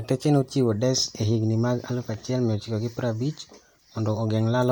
Dakteche nochiwo DES ehigni mag 1950 mndo ogeng' lalo